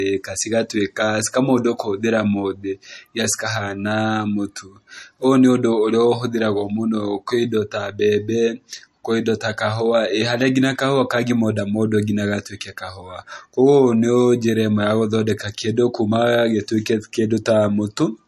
cigatuĩka, cikamondwo kũhũthĩra mũthĩ nginya cikahana mũtu. Ũyũ nĩ ũndũ ũrĩa ũhũthĩragwo mũno kwĩ indo ta mbembe, kwĩ indo ta kahũa, harĩa kahũa kangĩmondamondwo nginya gatuĩke kahũa. Koguo ũũ nĩ njĩra ĩmwe ya gũthondeka kĩndũ kuma gĩtuike kĩndũ ta mũtu,